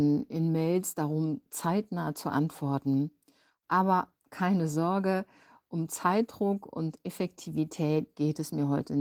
in Mails darum, zeitnah zu antworten. Aber keine Sorge, um Zeitdruck und Effektivität geht es mir heute